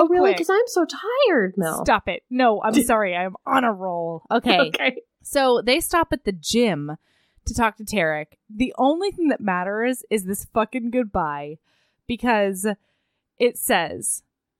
oh, really? Because I'm so tired, Mel. Stop it. No, I'm sorry. I'm on a roll. Okay. okay. So they stop at the gym to talk to Tarek. The only thing that matters is this fucking goodbye because it says,